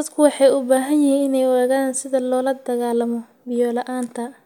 Dadku waxay u baahan yihiin inay ogaadaan sida loola dagaallamo biyo-la'aanta.